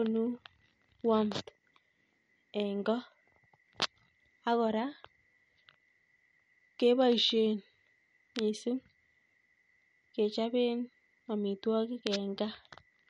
warmth eng' ko akora keboisie miising' kechobe amitwogik eng' gaa